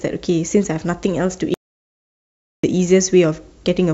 that okay since I have nothing else to eat the easiest way of getting your